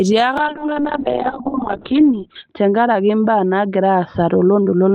Etiaaka ltung'ana pee eeku makini tenkaraki mbaa naagira aasa toloontoluo